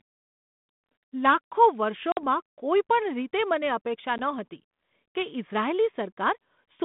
લાખો વર્ષોમાં કોઈ પણ રીતે મને અપેક્ષા નહોતી કે ઇઝરાયેલી સરકાર